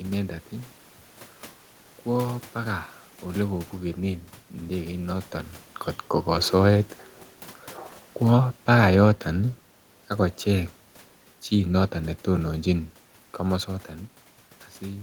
inendet kwo bakaa olekobukenen ndegeinoton ngot ko soet kwo bakaa yoton akocheng chi noton netononjin komosaton